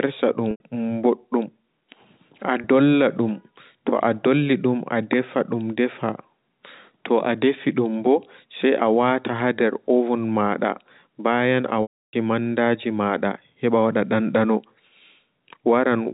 ahersadum ɓoddum adolladum toa dollidum a defa to'a defi dumɓo se a wata ha nder oven mada ɓayan awati mandaji mada heɓa wada dandano waran